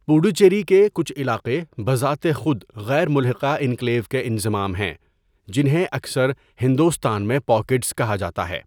پڈوچیری کے کچھ علاقے بذات خود غیر ملحقہ انکلیو کے انضمام ہیں، جنہیں اکثر ہندوستان میں 'پاکیٹز' کہا جاتا ہے۔